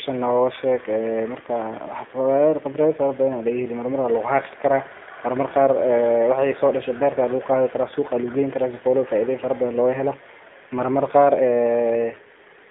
howshan nogasheg marmar khibradha fara badhan aya lagaheli marka faidhoyin badhan aya laguqathi kara marmar qaar waxay sodasha beerta aya laguqathi kara suuqa ba lagugeyni Kara howla faidha farabadhan sidha logahela marmar qaar ee